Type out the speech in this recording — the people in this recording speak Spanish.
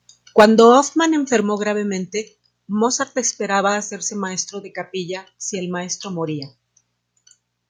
Cuando Hofmann enfermó gravemente, Mozart esperaba hacerse maestro de capilla si el maestro moría.